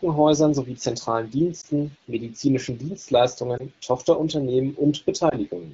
Krankenhäusern sowie zentralen Diensten, medizinischen Dienstleistungen, Tochterunternehmen und Beteiligungen.